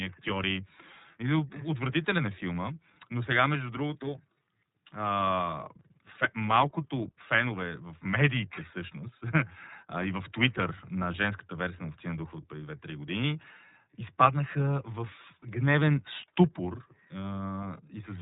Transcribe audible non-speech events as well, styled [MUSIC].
актьори. И отвратителен е филма, но сега, между другото, а, фе, малкото фенове в медиите всъщност [LAUGHS] а, и в Твитър на женската версия на Овци на духа от преди 2-3 години изпаднаха в гневен ступор а, и с